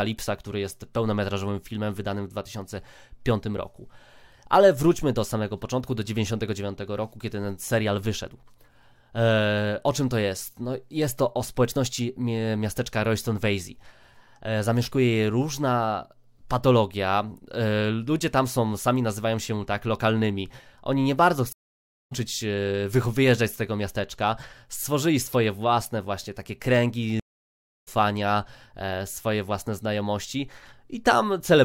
Apokalipsa, który jest pełnometrażowym filmem wydanym w 2005 roku. Ale wróćmy do samego początku, do 1999 roku, kiedy ten serial wyszedł. Eee, o czym to jest? No, jest to o społeczności miasteczka Royston Vasey. Eee, zamieszkuje je różna patologia. Eee, ludzie tam są, sami nazywają się tak lokalnymi. Oni nie bardzo chcą łączyć, e, wyjeżdżać z tego miasteczka. Stworzyli swoje własne właśnie takie kręgi zaufania, e, swoje własne znajomości i tam